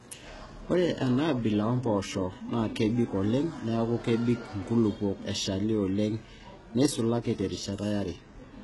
Ore enaabila empooshoi naa kebik oleng neeku kebik nkulupuok eshali oleng neisulaki terishata yare.